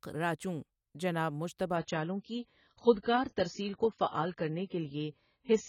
را چوں جنابِ مجتبےٰ چالوں کی خودکار ترسیل کو فعال کرنے کے لیے